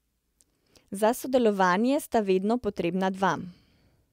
Za sodelovanje sta vedno potrebna dva.